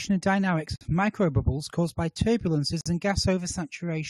and dynamics of microbubbles caused by turbulences and gas-oversaturations?